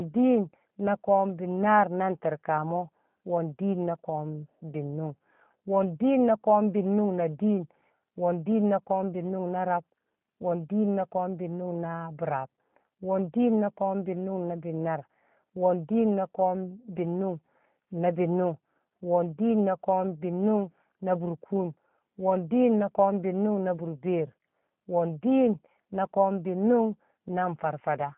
diin na ko̱o̱m- bi̱nnaar na nTi̱rkamo. Wo̱n diin na ko̱o̱m- bi̱nnṵng. Wo̱n diin na ko̱o̱m- bi̱nnṵng na diin. Wo̱n diin na ko̱o̱m- bi̱nnṵng na rab. Wo̱n diin na ko̱o̱m- bi̱nnṵng na biraab. Wo̱n diin na ko̱o̱m- bi̱nnṵng na binnaar. Wo̱n diin na ko̱o̱m- bi̱nnṵng na bi̱nnṵng. Wo̱n diin na ko̱o̱m- bi̱nnṵng na burkun. Wo̱n diin na ko̱o̱m- bi̱nnṵng na burbeer. Wo̱n diin na ko̱o̱m- bi̱nnṵng na FarFade